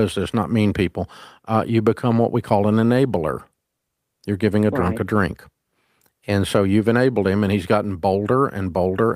this not mean people uh, you become what we call an enabler you're giving a right. drunk a drink and so you've enabled him and he's gotten bolder and bolder